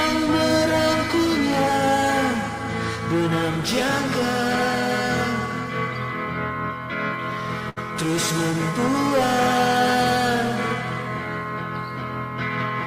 merangkulnya benam jangka Terus membuat